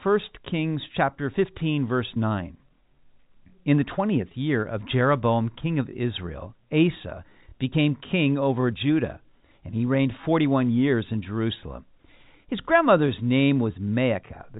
1 Kings chapter 15 verse 9. In the 20th year of Jeroboam king of Israel, Asa became king over Judah and he reigned 41 years in Jerusalem. His grandmother's name was Maacah, the